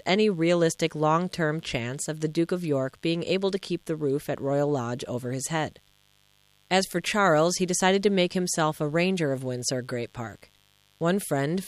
any realistic long term chance of the Duke of York being able to keep the roof at Royal Lodge over his head. As for Charles, he decided to make himself a ranger of Windsor Great Park. One friend